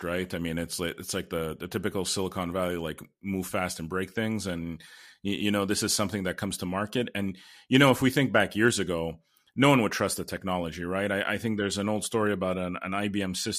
right? I mean, it's like, it's like the, the typical Silicon Valley, like move fast and break things. And, you, you know, this is something that comes to market. And, you know, if we think back years ago, no one would trust the technology, right? I, I think there's an old story about an, an, IBM system